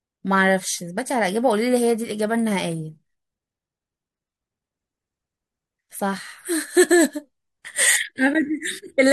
معرفش اثبتي على إجابة قولي لي هي دي الإجابة النهائية صح اللي